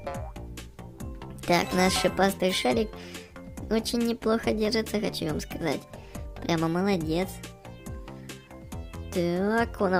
Так, наш шипастый шарик очень неплохо держится, хочу вам сказать. Прямо молодец. Так, он